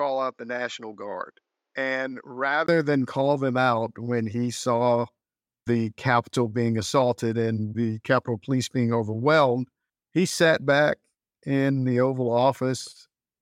call out the National Guard. And rather than call them out when he saw the Capitol being assaulted and the Capitol Police being overwhelmed, he sat back in the Oval Office